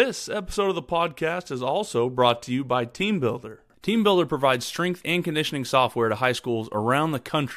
This episode of the podcast is also brought to you by TeamBuildr. Team Builder provides strength and conditioning software to high schools around the country.